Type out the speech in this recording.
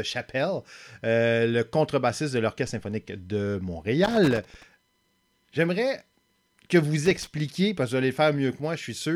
Chappelle, euh, le contrebassiste de l'Orchestre symphonique de Montréal. J'aimerais que vous expliquiez, parce que vous allez faire mieux que moi, je suis sûr,